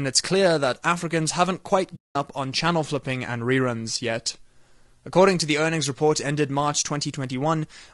and it's clear that Africans haven't quite up on channel flipping and reruns yet. According to the earnings report ended March 2021,